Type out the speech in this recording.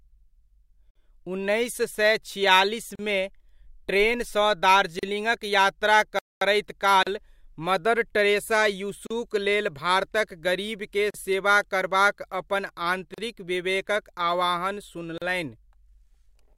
उन्नैस सए छिआलिसमे, ट्रेनसँ दार्जिलिङ्गक यात्रा करैत काल मदर टेरेसा यीशुक लेल भारतक गरीबके सेवा करबाक अपन आन्तरिक विवेकक आह्वान सुनलनि।